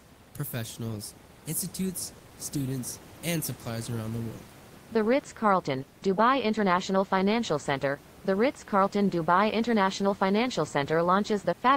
professionals, institutes, students, and suppliers around the world. The Ritz Carlton, Dubai International Financial Center. The Ritz Carlton Dubai International Financial Center launches the